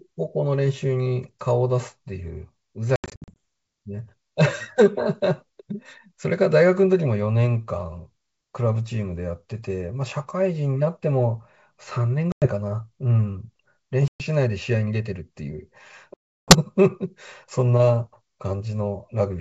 高校の練習に顔を出すっていう、うざいですね。それから大学の時も4年間、クラブチームでやってて、まあ社会人になっても3年ぐかな。うん。練しないで試合に出てるっていう、うそんな感じのラグビ